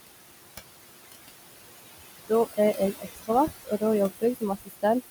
Da er jeg ekstravakt, og da jobber jeg som assistent